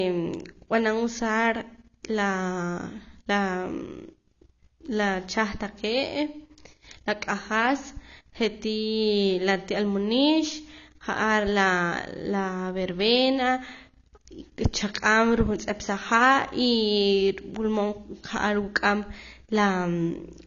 b'anam usar la chaj taqee' la q'ajas je'tii la ti almunix ja'ar laa la verbena chaq'aam ruu' juntz'ep sa ha' y wulmood ja'ar wuk'am la